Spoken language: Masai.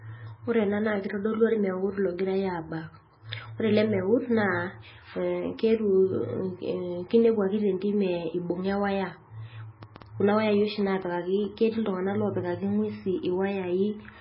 ore ena naa kitodolu ormeut ogirae aabak naa